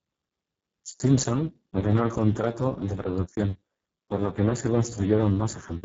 Stinson ganó el contrato de producción, por lo que no se construyeron más